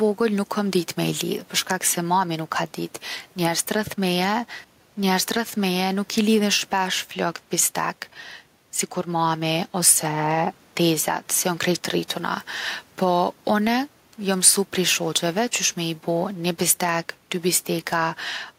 vogel nuk kom dit me i lidh për shkak se mami nuk ka dit. Njerzt rreth meje- njerzt rreth meje nuk i lidhin shpesh flokt bistek sikur mami ose tezet se jon krejt t’rrituna. Po une jom msu prej shoqeve qysh me i bo ni bistek, dy bisteka,